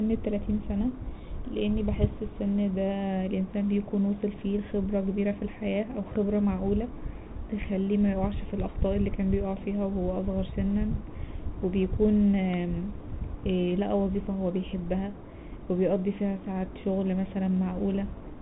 التلاتين سنة لأني بحس السن ده الانسان بيكون وصل فيه لخبرة كبيرة في الحياة أو خبرة معقولة تخليه ميقعش في الأخطاء اللي كان بيقع فيها وهو أصغر سنا وبيكون لقى وظيفة هو بيحبها وبيقضي فيها ساعات شغل مثلا معقولة